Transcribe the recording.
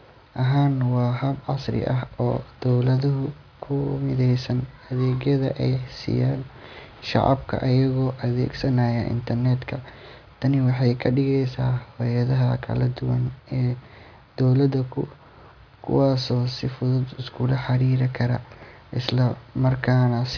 ahaan waa hab casri ah oo dowladuhu ku mideeyaan adeegyada ay siiyaan shacabka iyagoo adeegsanaya internet-ka. Tani waxay ka dhigeysaa hay’adaha kala duwan ee dowladda kuwo si fudud iskula xiriiri kara, isla markaana